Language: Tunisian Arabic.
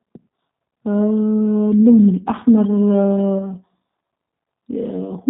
، اااا اللون الأحمر اااا